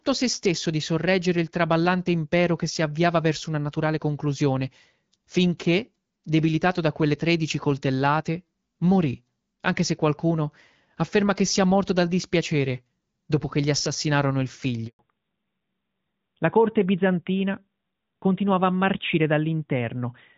se stesso di sorreggere il traballante impero che si avviava verso una naturale conclusione, finché, debilitato da quelle tredici coltellate, morì, anche se qualcuno afferma che sia morto dal dispiacere dopo che gli assassinarono il figlio. La corte bizantina continuava a marcire dall'interno,